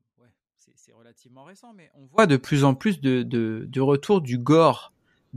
voit de plus en plus de, de, retour du gore